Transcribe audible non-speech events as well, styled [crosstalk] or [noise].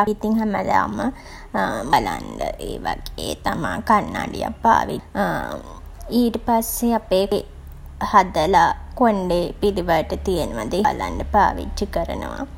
ඉතින් හැමදාම [hesitation] බලන්ඩ ඒ වගේ තමා කණ්නාඩියක් පාවිච්චි [hesitation] ඊට පස්සේ අපේ හදලා, කොණ්ඩෙ පිළිවෙලට තියෙනවද බලන්ඩ පාවිච්චි කරනවා.